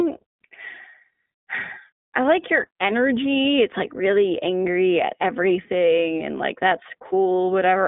I like your energy. It's like really angry at everything, and like that's cool, whatever,